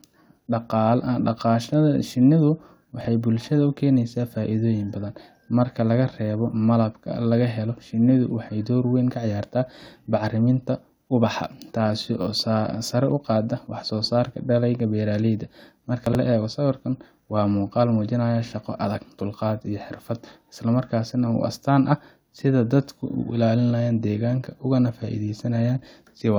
dhaqashada shinnidu waxay bulshada u keenaysaa faa’iidooyin badan. Marka laga reebo malabka la helo, shinnidu waxay door weyn ka ciyaaraan bacriminta ubaxa, taasoo sare u qaadda wax soosaarka dalagyada beeraleyda. Marka la eego sawirka, waa muuqaal muujinaya shaqo adag, dulqaad, iyo xirfad, isla markaana ah u astaan u ah sida dadku u ilaaliyaan deegaanka ugana faa’iidaystaan si